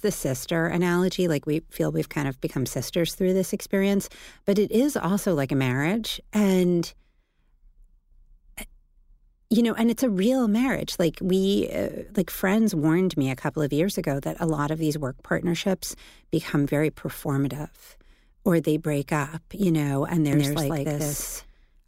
the sister analogy, like we feel we've kind of become sisters through this experience, but it is also like a marriage. And, you know, and it's a real marriage. Like, we, uh, like, friends warned me a couple of years ago that a lot of these work partnerships become very performative or they break up, you know, and there's like this